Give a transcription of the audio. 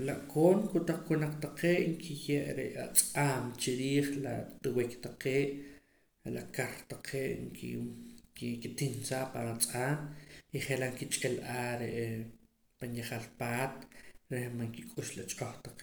La'koon kotaq winaq taqee' nkiye' re' atz'aam chiriij la tiwik taqee' la kar taqee' nki kikitinsaa pan atz'aam y je'laa' kich'il'aa re'e pan yajaal paat reh man kik'ux la ch'oh